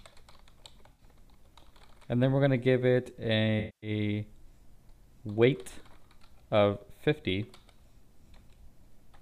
And then we're going to give it a weight of 50.